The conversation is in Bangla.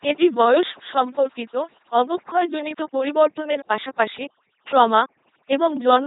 এটি বয়স সম্পর্কিত অবক্ষয়জনিত পরিবর্তনের পাশাপাশি ট্রমা এবং